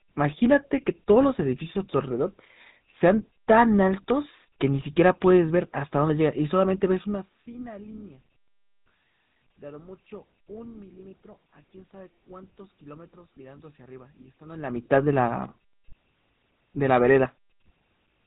imagínate que todos los edificios a tu alrededor sean tan altos que ni siquiera puedes ver hasta dónde llega y solamente ves una fina línea de a lo mucho un milímetro a quién sabe cuántos kilómetros mirando hacia arriba y estando en la mitad de la, de la vereda.